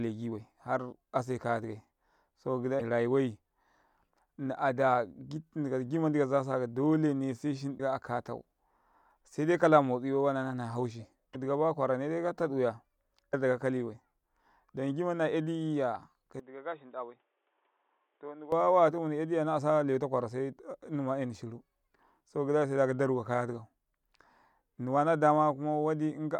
ɡibai har ase kare tikai saboka ɡidai ndini rayuwai ndini ada ɡita mandi kazo sakau dolene se shindika katau se dai kala motsi bai baya nala hni 'yadi dika bakwaraneda katoduy kayadda ka kali bai donɡiman na 'yadiyyiya dika kashinda bai to ndini kuma wayatu kamuni 'yadiyya na asa leuta kwarau sendinima eni shiru saboka ɡidai saida kadaruka kaya tikau nnima na damaya kuma wadi inka